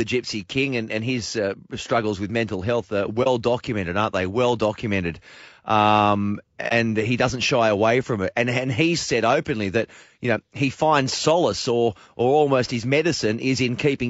Gypsy King and and his uh, struggles with mental health, uh, well documented, aren't they? Well documented. Um, and he doesn't shy away from it. And and he said openly that you know he finds solace or or almost his medicine is in keeping